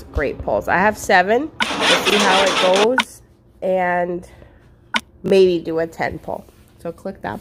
great pulls i have 7 let Let's see how it goes and maybe do a 10 pull so click that